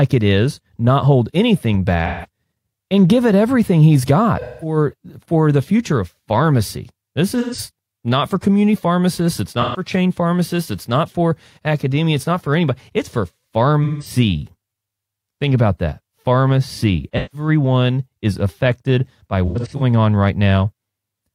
like it is, not hold anything back, and give it everything he's got for for the future of pharmacy. This is not for community pharmacists, it's not chain pharmacists, it's not for academia, it's not for anybody. It's for pharmacy. Think about that. Pharmacy. Everyone is affected by what's going on right now